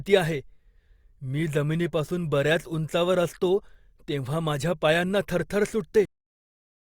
भीती आहे. मी जमिनीपासून बऱ्याच उंचावर असतो तेव्हा माझ्या पायांना थरथर सुटते